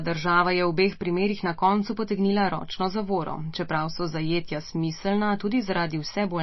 država je v obeh primerih na koncu potegnila ročno zavoro, čeprav so zajetja smiselna tudi zaradi vse bolj